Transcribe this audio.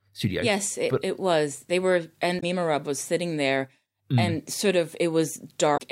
studio. Yes, it, but, it was. They were, and, Mimarob was sitting there mm. and sort of, it was dark